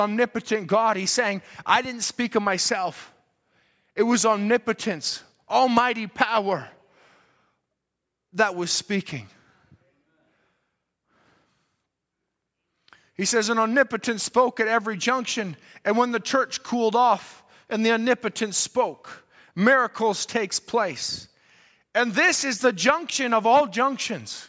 omnipotent God. He's saying, I didn't speak of myself. It was omnipotence, almighty power that was speaking. He says, An omnipotent spoke at every junction, and when the church cooled off and the omnipotent spoke, miracles takes place. And this is the junction of all junctions.